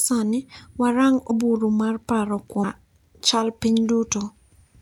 sani warang' oburu mar paro kuom chal piny duto.